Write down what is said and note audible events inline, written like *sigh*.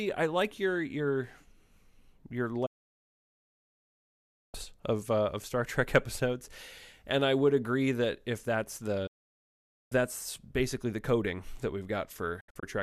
I like your your your layout of uh, of Star *laughs* Trek episodes, and I would agree that if that's the that's basically the coding that we've got for for Trek